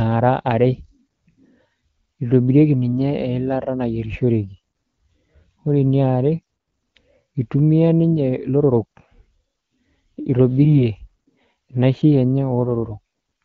naara are itobirieki ninye eilata nayierishoreki ore eniare itumiaa ilotorrok itobirie inaishi enye oolotorok.